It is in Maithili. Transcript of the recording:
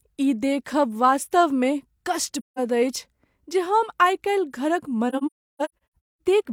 ई देखब वास्तवमे कष्टप्रद अछि जे हम आइकाल्हि घरक मरम्मत पर एतेक